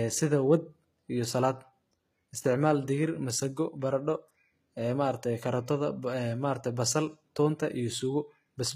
sitha salad barado ee maragte karotadha maragte basasha tonta iyo tugo